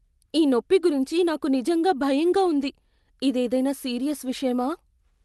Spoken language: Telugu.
ఈ నొప్పి గురించి నాకు నిజంగా భయంగా ఉంది. ఇదేదైనా సీరియస్ విషయమా?